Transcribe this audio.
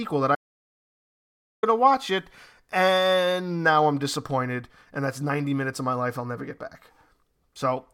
sequel that I've going to watch it. And now I'm disappointed. And that's 90 minutes of my life I'll never get back. So